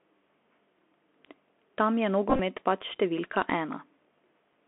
Tam je nogomet pač številka ena.